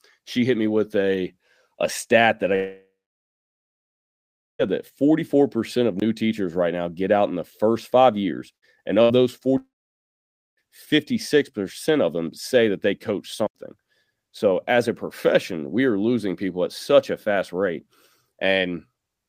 she hit me with a a stat that I said that 44% of new teachers right now get out in the first five years, and of those 56% of them say that they coach something. So as a profession, we are losing people at such a fast rate. And